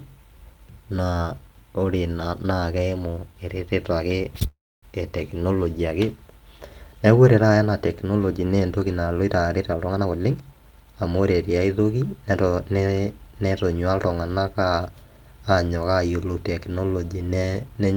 naa ore Ina naa ekeimu eretoto ake e technology ake. Neaku ore taata ena technology naa entoki ake naloito aret iltung'ana oleng', amu ore te ai toki netonyua iltung'ana anyok ayiolou technology